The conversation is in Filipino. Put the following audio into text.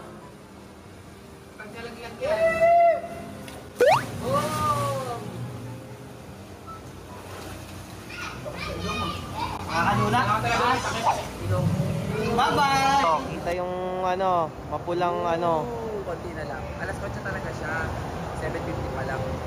Pag nalagyan ka. Oh! na? Bye-bye! Oh, kita yung ano, mapulang ano. konti na lang. Alas 8 talaga siya.